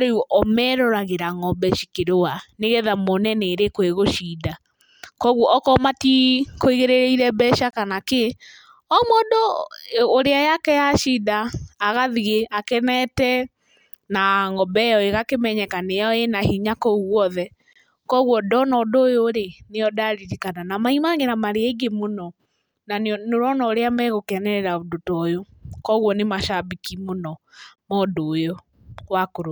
rĩu o meroragĩra ng'ombe cikĩrũa nĩgetha mone nĩ ĩrĩkũ ĩgũcinda. Koguo akorwo matikũigĩrĩire mbeca kana kĩ, o mũndũ ũrĩa yake yacinda agathiĩ akenete, na ng'ombe ĩyo ĩgakĩmenyeka nĩyo ĩna hinya kũu guothe. Koguo ndona ũndũ ũyũ nĩo ndaririkana na maimagĩra marĩ aingĩ mũno. Na nĩũrona ũrĩa magũkenerera ũndũ ũyũ, koguo nĩ macambĩki mũno a ũndũ ũyũ wa kũrũa.